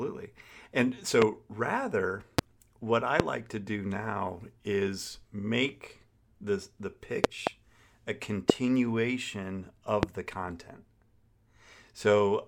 And so rather, what I like to do now is make the, the pitch a continuation of the content. So